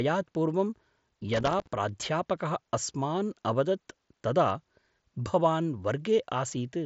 पूर्वं यदा प्राध्यापकः अस्मान् अवदत् तदा भवान् वर्गे आसीत्।